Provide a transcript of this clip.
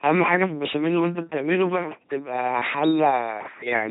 اهم حاجة في البشاميل وانت بتعمله بقى تبقى حلة يعني